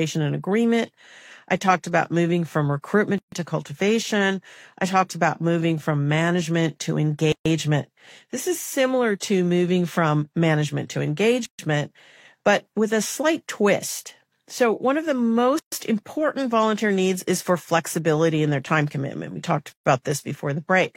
and agreement. I talked about moving from recruitment to cultivation. I talked about moving from management to engagement. This is similar to moving from management to engagement, but with a slight twist. So, one of the most important volunteer needs is for flexibility in their time commitment. We talked about this before the break.